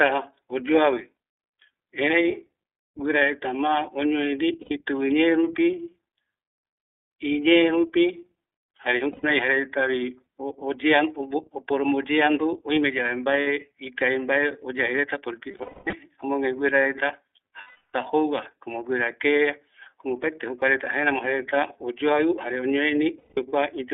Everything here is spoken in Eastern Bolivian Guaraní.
jetako oyoavi, erei guira reta oñoeni iñeerupi, iñeerupi oporomboyeandureta, oime yave mbae ikavi mbae oya jeereta, oimeko japisa guirareta jouva, guɨrakee, jaeramo jaereta oikuauka